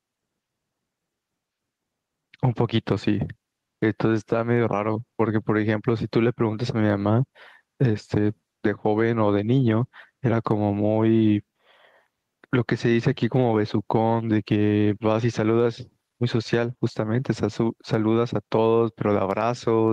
un poquito sí. Entonces está medio raro, porque por ejemplo, si tú le preguntas a mi mamá, este, de joven o de niño, era como muy lo que se dice aquí como besucón, de que vas y saludas muy social, justamente, sasu- saludas a todos, pero de abrazos,